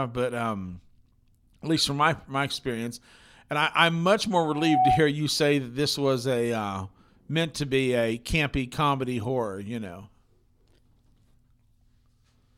but um, at least from my my experience, and I, am much more relieved to hear you say that this was a uh, meant to be a campy comedy horror. You know.